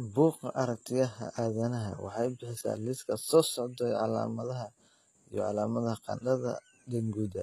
Bugga Aragtiyaha Aadanaha waxay bixisaa liiska soo socda ee calaamadaha iyo calaamadaha qandhada Denguda.